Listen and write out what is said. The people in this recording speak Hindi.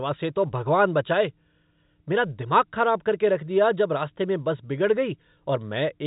से तो भगवान बचाए! मेरा दिमाग खराब कर के रख दिया जब रास्ते में बस बिगड़ गई और मैं